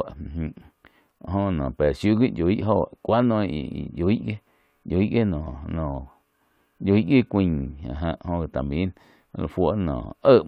uh jum láh jo noh péh shiu gi yoig óho cuá noh íh-íh yoig gi no-no yoig gi cuain áh jáh jo gi también láh fuo eh